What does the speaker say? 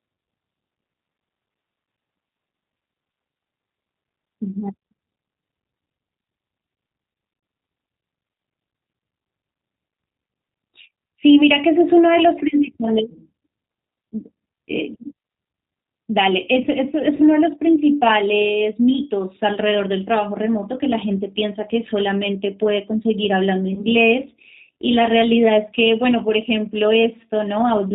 Ujú. Sí, mira que ese es uno de los principales eh, Dale, es, es, es uno de los principales mitos alrededor del trabajo remoto que la gente piensa que solamente puede conseguir hablando inglés y la realidad es que, bueno, por ejemplo, esto, ¿no?